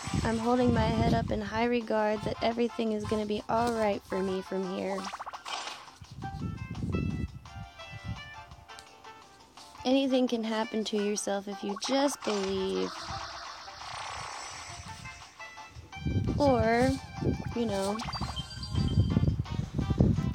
I'm holding my head up in high regard that everything is going to be alright for me from here. Anything can happen to yourself if you just believe. Or, you know,